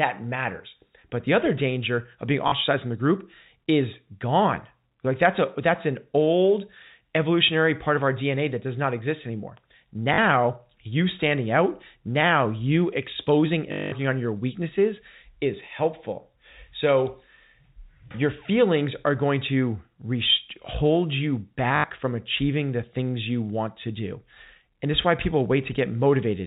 That matters. But the other danger of being ostracized from the group is gone. Like that's a that's an old evolutionary part of our DNA that does not exist anymore. Now, you standing out, now you exposing and working on your weaknesses is helpful. So your feelings are going to rest- hold you back from achieving the things you want to do. And this is why people wait to get motivated